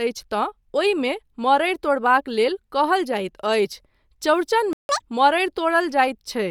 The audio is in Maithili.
अछि तँ ओहिमे मड़ड़ि तोड़बाक लेल कहल जाइत अछि, चौड़चनमे मड़ड़ि तोरल जाइत छै,